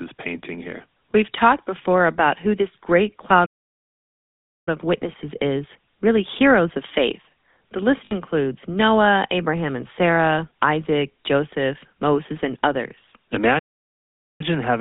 is painting here. We've talked before about who this great cloud of witnesses is, really heroes of faith. The list includes Noah, Abraham and Sarah, Isaac, Joseph, Moses, and others. Imagine having